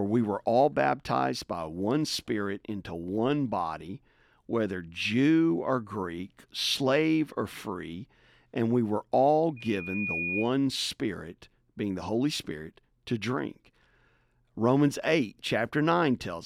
we were all baptized by one Spirit into one body, whether Jew or Greek, slave or free, and we were all given the one Spirit, being the Holy Spirit, to drink. Romans 8, chapter 9 tells